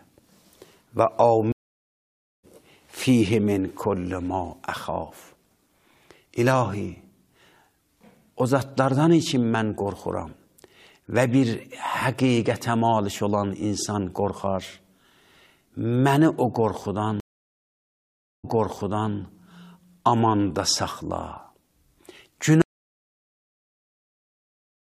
və aminni fihi min kulli ma əxaf. İlahi, O zatlardan için mən qorxuram və bir həqiqətə malik olan insan qorxar. Məni o qorxudan amanda saxla. Günah